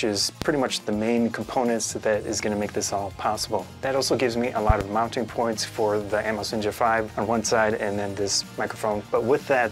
is pretty much the main components that is gonna make this all possible. That also gives me a lot of mounting points for the Atomos Ninja V on one side and then this microphone. But with that,